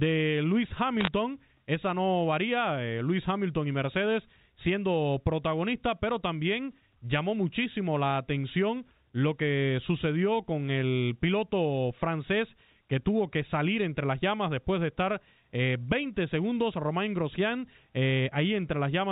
de Luis Hamilton. Esa no varía, eh, Luis Hamilton y Mercedes siendo protagonista, pero también llamó muchísimo la atención lo que sucedió con el piloto francés que tuvo que salir entre las llamas después de estar 20 eh, segundos, Romain Grosjean, eh, ahí entre las llamas